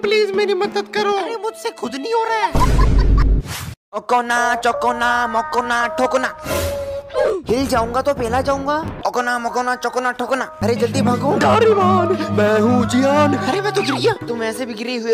please मेरी मदद करो अरे मुझसे खुद नहीं हो रहा है ओकोना चोकोना मकोना ठोकोना हिल जाऊंगा तो पहला जाऊंगा ओकोना मकोना चोकोना ठोकोना अरे जल्दी भागो तारीमान मैं हूँ जियान अरे मैं तो गिर गया तुम ऐसे भी गिरे हुए